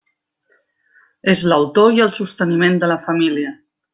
És l'autor i el sosteniment de la família;